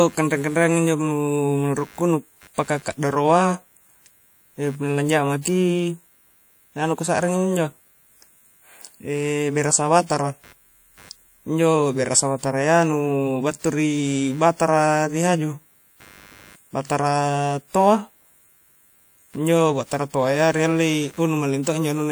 kanre-kanreangan a menuru'ku nu paka ka'doroa punna lanjamaki berasa batara, injo berasa batarayya nu battu ri batara ri haju batara toa, injo batara toayya ri allei, o nu malling to injo anunna